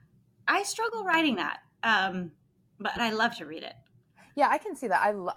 I struggle writing that, um, but I love to read it. Yeah, I can see that. I,